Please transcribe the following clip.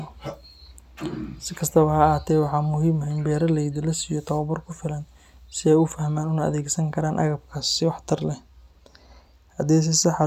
Si kastaba ha ahaatee, waxaa muhiim ah in beeraleyda la siiyo tababar ku filan si ay u fahmaan una adeegsan karaan agabkaas si waxtar leh. Haddii si sax ah